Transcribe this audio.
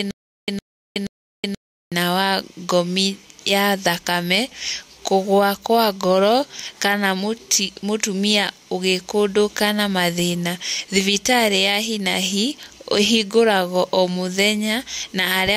thĩna wa ngomi ya thakame, kũgũa kwa ngoro kana mũtumia agĩkũndũka na mathĩna, thibitarĩ ya hi na hi ĩhingũraga omũthenya na arĩa